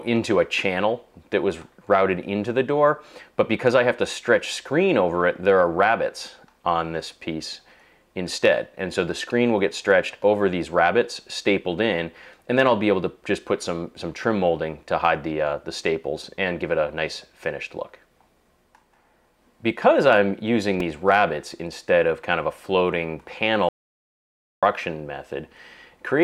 into a channel that was routed into the door, but because I have to stretch screen over it, there are rabbets on this piece instead. And so the screen will get stretched over these rabbets, stapled in, and then I'll be able to just put some, some trim molding to hide the, uh, the staples and give it a nice finished look. Because I'm using these rabbets instead of kind of a floating panel construction method, creates